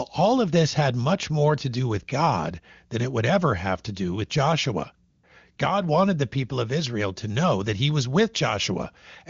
Well, all of this had much more to do with God than it would ever have to do with Joshua. God wanted the people of Israel to know that he was with Joshua.